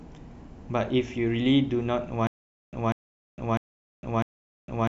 but if you really do not want